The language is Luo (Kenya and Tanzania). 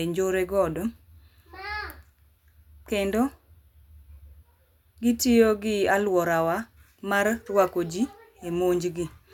njore kendo gitiyo gi aluora wa mar ruako ji e monj gi,